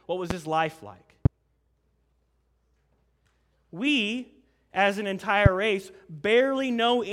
what was his life like. We, as an entire race, barely know